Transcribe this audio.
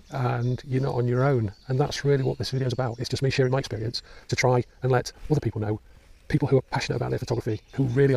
and you're not on your own. And that's really what this video is about. It's just me sharing my experience to try and let other people know, people who are passionate about their photography, who really